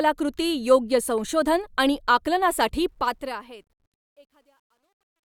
कलाकृती योग्य संशोधन आणि आकलनासाठी पात्र आहेत, एखाद्या अनौपचारिक